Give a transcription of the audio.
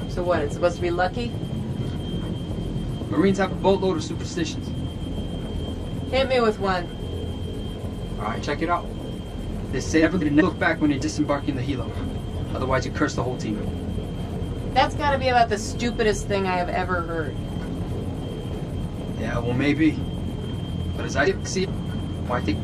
So what? It's supposed to be lucky? Marines have a boatload of superstitions. Hit me with one. Alright, check it out. They say to never look back when you're disembarking the helo. Otherwise you curse the whole team. That's gotta be about the stupidest thing I have ever heard. Yeah, well maybe. But as I see it, why take a